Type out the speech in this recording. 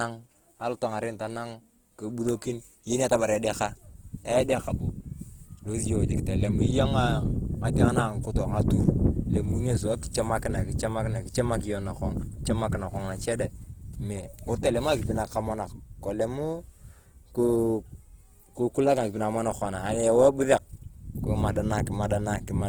alot ng’aven tanang kibusokin toyen yong atamari ejeka. Ejekaa boo, ilosi yong jik eyaa ng’ating na ang’ikitoo ng’atur. Elemunio sua kichamakin ae, kichamak yong nakdong, nakdong nache dee. Kori tolem ng’akipi na kaamonak, tolemunae kuu kakulak ng'akipi nakamonak kona, yau ibuseak, kimadana kimadana